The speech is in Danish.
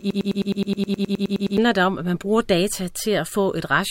handler det om, at man bruger data til at få et